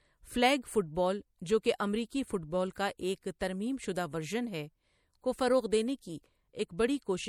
flag football, جو کہ امریکی فٹ بال کا ایک ترمیم شدہ ورژن ہے، کو فروغ دینے کی ایک بڑی کوشش